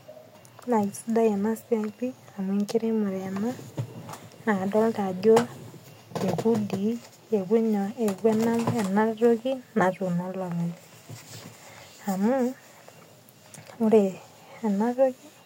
Naa kisidai enaa siai amu enkiremore enaa naa kadolita ajo ekuu dii eku nyoo? Eku ena toki natuuno oltung'ani. Amu ore